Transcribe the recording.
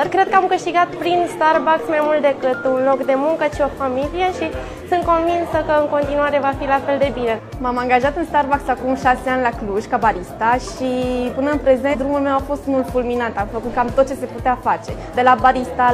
Cred că am câștigat prin Starbucks mai mult decât un loc de muncă, ci o familie și sunt convinsă că în continuare va fi la fel de bine. M-am angajat în Starbucks acum 6 ani la Cluj ca barista și până în prezent drumul meu a fost unul fulminant. Am făcut cam tot ce se putea face. De la barista